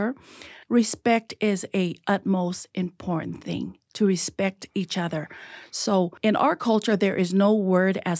respect is a utmost important thing to respect each other. So in our culture, there is no word as